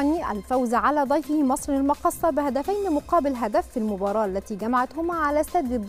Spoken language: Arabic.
كامباني الفوز على ضيفه مصر المقصة بهدفين مقابل هدف في المباراة التي جمعتهما على استاد